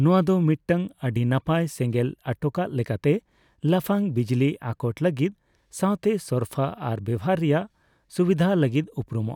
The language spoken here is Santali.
ᱱᱚᱣᱟ ᱫᱚ ᱢᱤᱛᱴᱟᱝ ᱟᱹᱰᱤ ᱱᱟᱯᱟᱭ ᱥᱮᱸᱜᱮᱞ ᱟᱴᱚᱠᱟᱜ ᱞᱮᱠᱟᱛᱮ, ᱞᱟᱯᱷᱟᱝ ᱵᱤᱡᱽᱞᱤ ᱟᱠᱚᱴ ᱞᱟᱹᱜᱤᱫ ᱥᱟᱣᱛᱮ ᱥᱚᱨᱯᱷᱟ ᱟᱨ ᱵᱮᱣᱦᱟᱨ ᱨᱮᱭᱟᱜ ᱥᱩᱵᱤᱫᱷ ᱞᱟᱹᱜᱤᱫ ᱩᱯᱩᱨᱩᱢᱚᱜᱼᱟ